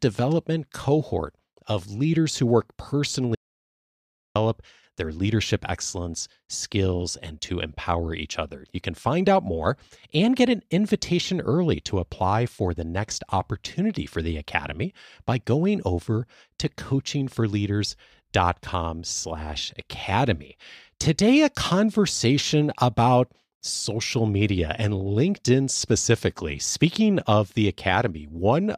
development cohort of leaders who work personally develop their leadership excellence, skills, and to empower each other. You can find out more and get an invitation early to apply for the next opportunity for the Academy by going over to coachingforleaders.com slash academy. Today, a conversation about social media and LinkedIn specifically. Speaking of the Academy, one